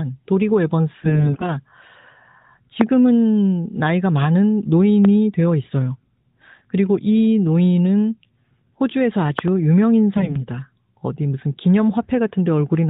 도리고 에번스가 지금은 나이가 많은 노인이 되어 있어요. 그리고 이 노인은 호주에서 아주 유명 인사입니다. 어디 무슨 기념 화폐 같은 데 얼굴이